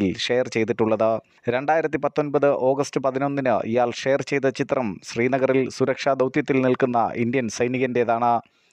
share ചെയ്തിട്ടുള്ളത് രണ്ടായിരത്തി August പതിനൊന്നിന് ഇയാൾ ഷെയർ ചെയ്ത ചിത്രം ശ്രീ ശ്രീനഗറിൽ സുരക്ഷാ ദൗത്യത്തിൽ നിൽക്കുന്ന ഇന്ത്യൻ സൈനികൻ്റേതാണ്